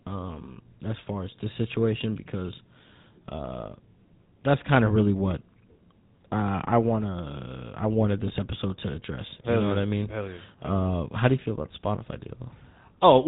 um, as far as this situation because uh, that's kind of really what uh, I wanna I wanted this episode to address. You Hell know yeah. what I mean? Hell yeah. Uh, how do you feel about the Spotify deal though? Oh